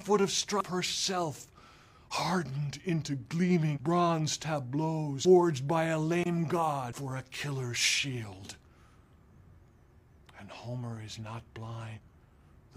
foot of strife herself hardened into gleaming bronze tableaus forged by a lame god for a killer's shield. And Homer is not blind,